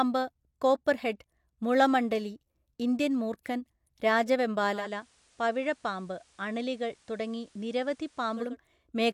copperhead, മുളമണ്ഡലി, Indian മൂർഖൻ, രാജവെമ്പാല, പവിഴ പാമ്പ്, അണലികൾ തുടങ്ങി നിരവധി പാമ്പുകളും